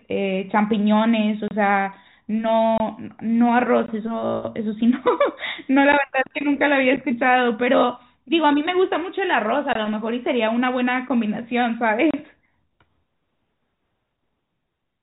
eh, champiñones, o sea, no, no arroz, eso, eso sí, no, no, la verdad que nunca lo había escuchado, pero digo, a mí me gusta mucho el arroz, a lo mejor y sería una buena combinación, ¿sabes?